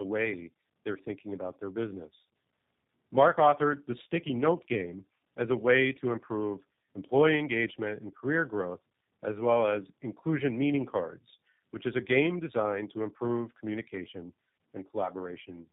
the way they're thinking about their business. Mark authored the sticky note game as a way to improve employee engagement and career growth as well as Inclusion Meeting Cards, which is a game designed to improve communication and collaboration